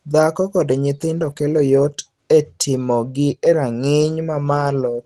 dhako kod nyithindo kelo yot e timogi a ranginy mamalo